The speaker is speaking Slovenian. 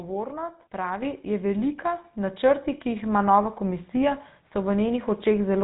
Odgovornost, pravi, je velika, načrti, ki jih ima nova komisija, so v njenih očeh zelo